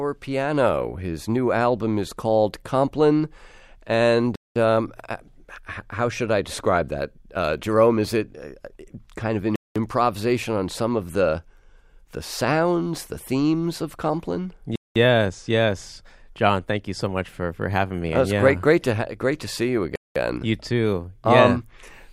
piano. His new album is called Compline, and um, how should I describe that? Uh, Jerome, is it uh, kind of an improvisation on some of the the sounds, the themes of Compline? Yes, yes. John, thank you so much for, for having me. yeah. great, great to ha- great to see you again. You too. Um, yeah. Um,